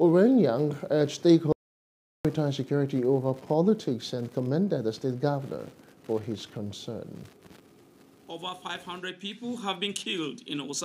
Orengyang urged stakeholders prioritize security over politics and commended the state governor for his concern. Over 500 people have been killed in Ussa